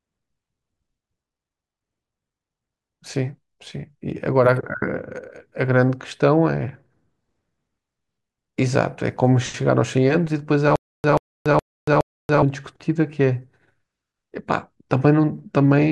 Sim, sim. E agora a, a- a grande questão é Exato, é como chegar aos 100 anos e depois há muito discutida que é, epá, também não, também,